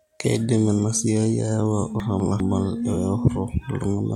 keidim enasiai ayau olarabal eworo iltungana